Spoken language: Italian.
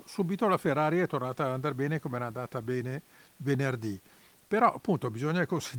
subito la Ferrari è tornata ad andare bene come era andata bene venerdì. Però appunto bisogna